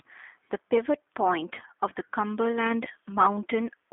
the "pivot point" of the Cumberland Mountain